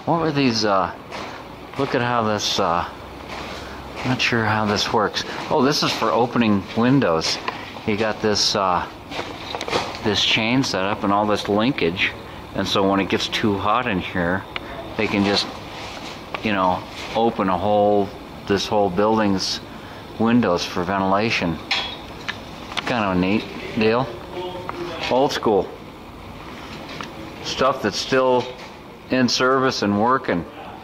what were these? Uh, Look at how this, uh, not sure how this works. Oh, this is for opening windows. You got this, uh, this chain set up and all this linkage. And so when it gets too hot in here, they can just, you know, open a whole, this whole building's windows for ventilation. Kind of a neat deal. Old school. Stuff that's still in service and working.